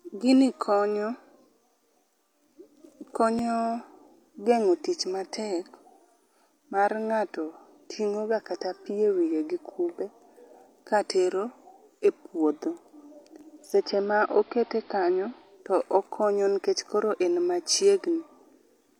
Gini konyo ,konyo gengo tich matek mar ngato tingo ga kata pii ewiye gi kube katero e puodho. Seche ma okete kanyo okonyo nikech koro en machiegni